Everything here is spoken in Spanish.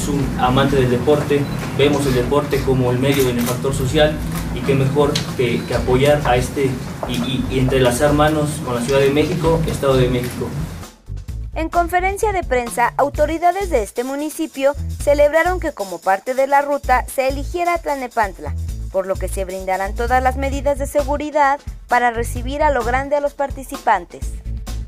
un amante del deporte, vemos el deporte como el medio benefactor social y qué mejor que, apoyar a este y entrelazar manos con la Ciudad de México, Estado de México. En conferencia de prensa, autoridades de este municipio celebraron que como parte de la ruta se eligiera Tlanepantla, por lo que se brindarán todas las medidas de seguridad para recibir a lo grande a los participantes.